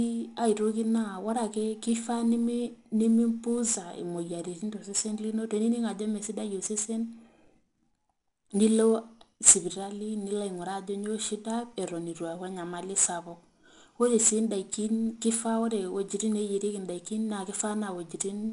aae toki naa kifaa nimipuusa moyiaritin too sesen lino, tenining ajo mme sidai osesen nilo sipitali nilo ainguraa ajo kanyoo shida, eton itu eeku enyamali sapuk. Ore si daikin kifaa ore wuejitin neyierieki kifaa naa wuejitin